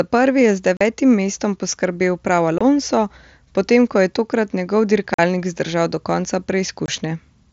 prvi je z devetim mestom poskrbel prav Alonso, potem ko je tokrat njegov dirkalnik zdržal do konca preizkušnje.